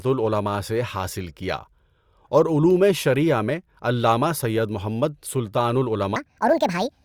العلماء سے حاصل کیا اور علوم شرعیہ میں علامہ سید محمد سلطانُ العلماء اور ان کے بھائی